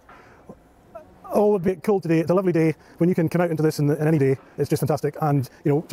albeit cold today, it's a lovely day. When you can come out into this in, the, in any day, it's just fantastic. And, you know, to